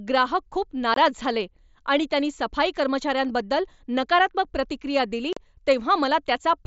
ग्राहक खूप नाराज झाले आणि त्यांनी सफाई कर्मचार्यांबद्दल नकारात्मक प्रतिक्रिया दिली तेव्हा मला त्याचा